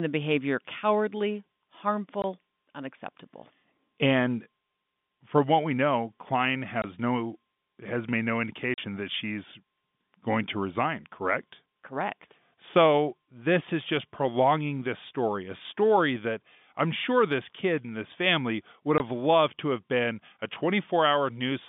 the behavior cowardly, harmful, unacceptable. And from what we know, Cline has no has made no indication that she's going to resign, correct? Correct. So this is just prolonging this story, a story that I'm sure this kid and this family would have loved to have been a 24 hour news